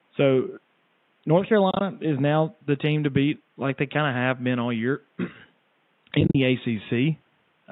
So North Carolina is now the team to beat, like they kind of have been all year in the ACC.